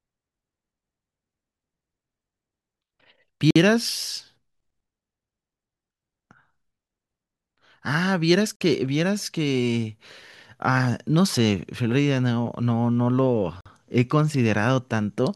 ¿Vieras? Ah, vieras que, vieras que, ah, no sé, Florida no, no, no lo he considerado tanto.